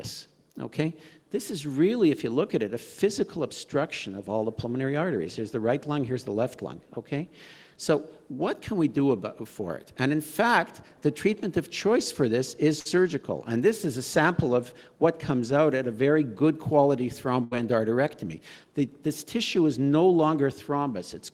this, okay, this is really, if you look at it, a physical obstruction of all the pulmonary arteries. Here's the right lung, here's the left lung, okay? So, what can we do about, for it? And in fact, the treatment of choice for this is surgical. And this is a sample of what comes out at a very good quality thromboendarterectomy. The, this tissue is no longer thrombus, it's,